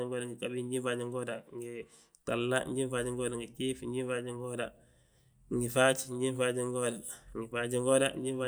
ngi ghabi, njiminfaajingooda ngi gtahla, njiminfaajingooda ngi gjiif, njiminfaajingooda ngi faaj, njiminfaajingooda ngi faajingooda,